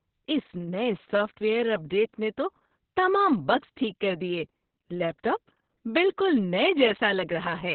اس نئے software update نے تو تمام بگز ٹھیک کر دیے۔ لیپ ٹاپ بالکل نئے جیسا لگ رہا ہے!